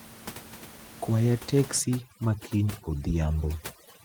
Kwaya teksi ma kiny odhiambo